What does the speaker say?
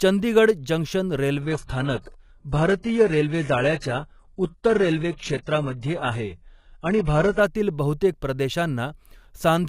Chandigarh junction railway स्थानक भारतीय railway जाळ्याच्या उत्तर रेल्वे क्षेत्रामध्ये आहे आणि भारतातील बहुतेक प्रदेशांना